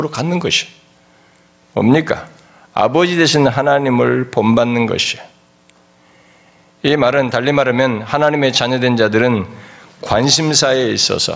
갖는 것이 뭡니까? 아버지 되신 하나님을 본받는 것이. 이 말은 달리 말하면 하나님의 자녀된 자들은 관심사에 있어서